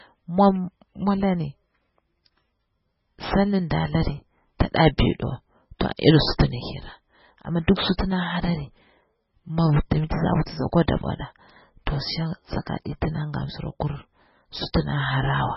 mi mwolanni sal ning ndalari tada bediwa to an iri sutun hiri ama duk sutun da harari mi dametisi a wutisi a dabwada to shang saka di tin danga msurakur sutin dang harawa.